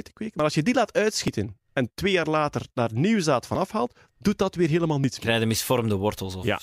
te kweken. Maar als je die laat uitschieten en twee jaar later daar nieuw zaad van afhaalt, doet dat weer helemaal niets. Krijgen misvormde wortels of